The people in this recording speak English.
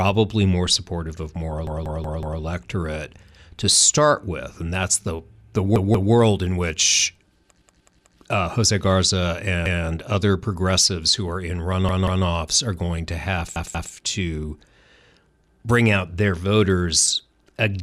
probably more supportive of more electorate to start with, and that's the the world in which uh, Jose Garza and other progressives who are in runoffs are going to have to bring out their voters